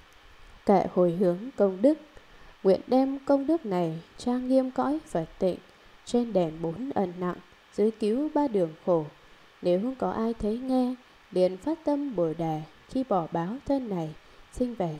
Kệ hồi hướng công đức Nguyện đem công đức này trang nghiêm cõi Phật tịnh Trên đèn bốn ẩn nặng Dưới cứu ba đường khổ Nếu không có ai thấy nghe liền phát tâm bồ đề Khi bỏ báo thân này Sinh về